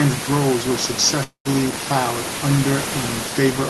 orange groves were successively plowed under in favor